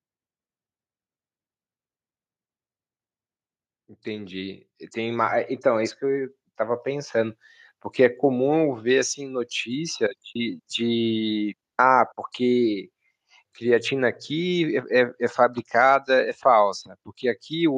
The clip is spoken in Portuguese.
Entendi. E Tem, ma- é, então, é isso que eu estava pensando, porque é comum eu ver assim notícia de, de ah, porque creatina aqui é, é- é fabricada, é falsa, porque aqui o